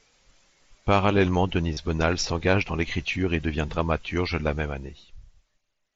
Parallèlement Denise Bonal s'engage dans l'écriture et devient dramaturge la même année.